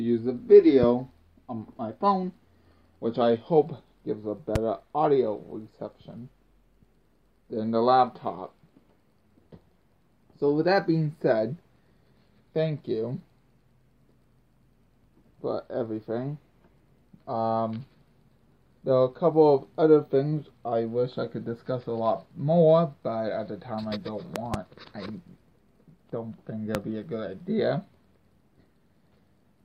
use the video on my phone which I hope gives a better audio reception than the laptop. So with that being said, thank you for everything. Um, there are a couple of other things I wish I could discuss a lot more, but at the time I don't want. I don't think it will be a good idea.